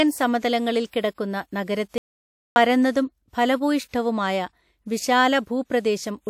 സമതലങ്ങളിൽ കിടക്കുന്ന നഗരത്തിൽ പരന്നതും ഫലഭൂയിഷ്ഠവുമായ വിശാലഭൂപ്രദേശം